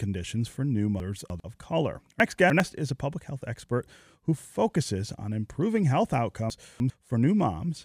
conditions for new mothers of color. Our next guest is a public health expert who focuses on improving health outcomes for new moms